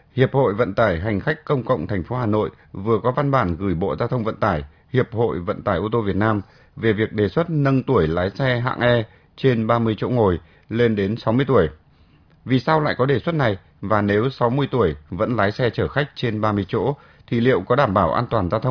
Hiệp hội Vận tải Hành khách Công cộng thành phố Hà Nội vừa có văn bản gửi Bộ Giao thông Vận tải, Hiệp hội Vận tải ô tô Việt Nam về việc đề xuất nâng tuổi lái xe hạng E trên 30 chỗ ngồi lên đến 60 tuổi. Vì sao lại có đề xuất này và nếu 60 tuổi vẫn lái xe chở khách trên 30 chỗ thì liệu có đảm bảo an toàn giao thông